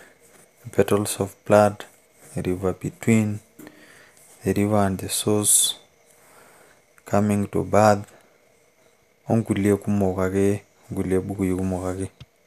petals of blood, river between ,the river and the source, coming to birth .okulie kumok ake.